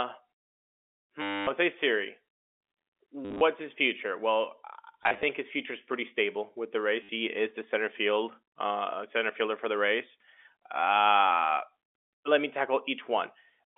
hmm, Jose Siri, what's his future? Well, I think his future is pretty stable with the Rays. He is the center field, uh, center fielder for the Rays. Uh, let me tackle each one.